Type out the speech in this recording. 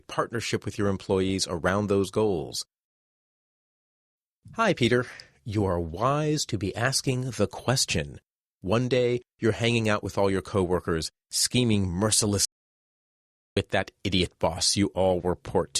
partnership with your employees around those goals. Hi, Peter. You are wise to be asking the question one day, you're hanging out with all your coworkers, scheming mercilessly outwit that idiot boss you all report